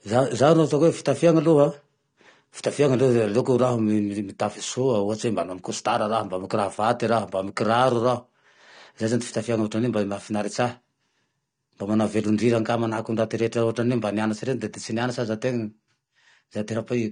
Zaho ny ataoko hoe fitafiana aloha, fitafiana aloha le aleo raho mitafy soa ohatsy hoe manano kostara raho, mba mikravaty raho, mba mikiraro raho. Zay zane ty fitafiagne mba hoe mahafinaritse ahy. Mba manao velin-drira manahike ndaty rehetra ôtrany hoe mba nianatsy reny na de tsy nianatsy aza tena. Zay tena paiko.